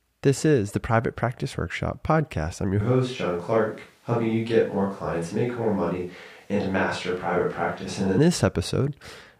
This is the Private Practice Workshop podcast. I'm your host, John Clark, helping you get more clients, make more money, and master private practice. And in this episode,